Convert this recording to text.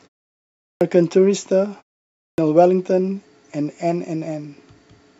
American Tourister Daniel Wellington and N and N